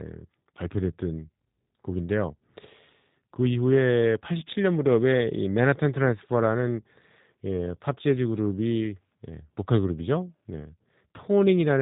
발표됐던 곡인데요. 그 이후에 87년 무렵에 이 맨하탄 트랜스퍼라는 예, 팝 재즈 그룹이 예, 보컬 그룹이죠. 네. 토닝이라는